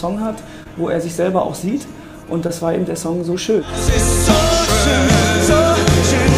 Song hat, wo er sich selber auch sieht. Und das war eben der Song so schön. Es ist so schön.